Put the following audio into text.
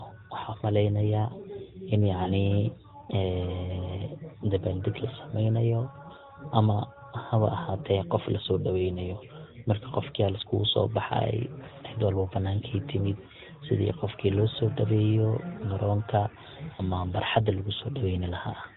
waxaan umaleynayaa ini yacnii ee dabaal dag lasameynayo ama hawa ahaate qof lasoo daweynayo. Marki qofki la iskugu soo baxay cid walbo banaankay timid sidii qofki lo soo daweeyo garonka ama barxadi lagu soo daweyni lahaa.